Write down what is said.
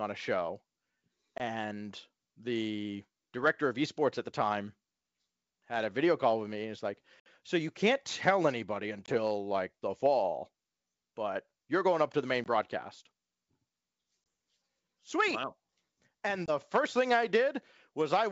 on a show, and the director of esports at the time had a video call with me and it's like, so you can't tell anybody until like the fall, but you're going up to the main broadcast. Sweet. Wow. And the first thing I did was I